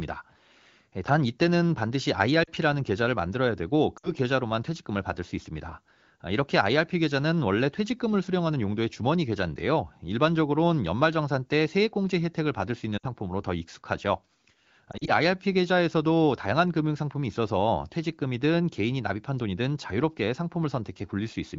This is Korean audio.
있습니다. 예, 단 이때는 반드시 IRP라는 계좌를 만들어야 되고 그 계좌로만 퇴직금을 받을 수 있습니다. 아, 이렇게 IRP 계좌는 원래 퇴직금을 수령하는 용도의 주머니 계좌인데요. 일반적으로는 연말정산 때 세액공제 혜택을 받을 수 있는 상품으로 더 익숙하죠. 아, 이 IRP 계좌에서도 다양한 금융 상품이 있어서 퇴직금이든 개인이 납입한 돈이든 자유롭게 상품을 선택해 굴릴 수